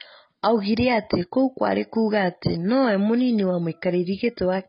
Oigire atĩ kou kwarĩ kuuga atĩ no we mũnini wa mũikarĩri gĩtĩ wa